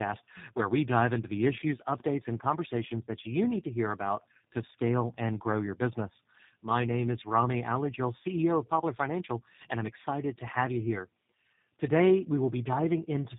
where we dive into the issues, updates, and conversations that you need to hear about to scale and grow your business. My name is Rami Alijal, CEO of Poplar Financial, and I'm excited to have you here. Today, we will be diving into